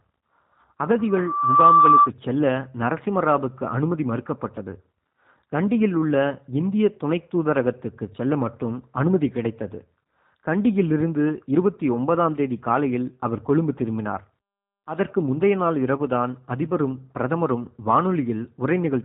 அகதிகள் முகாம்களுக்கு செல்ல நரசிம்மராவுக்கு அனுமதி மறுக்கப்பட்டது கண்டியில் உள்ள இந்திய துணை தூதரகத்துக்கு செல்ல மட்டும் அனுமதி கிடைத்தது கண்டியிலிருந்து இருபத்தி ஒன்பதாம் தேதி காலையில் அவர் கொழும்பு திரும்பினார் அதற்கு முந்தைய நாள் இரவுதான் அதிபரும் பிரதமரும் வானொலியில் உரை